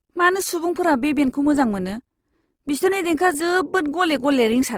मानो सुबुंफोरा बे बेन्डखौ मोजां मोनो! बिसोरनि देंखोआ जोबोद गले गले रिंसारनाय।